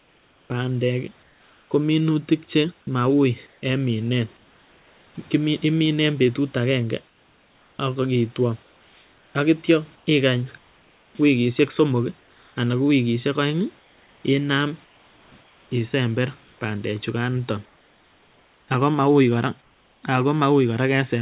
pandek kii ko minutik che maui en minet imine en betut agenge ak itwo ak ityo ikach wikishek somok kii ana ko wikishek oeng inam isember pandek chukan niton ako maui koraa en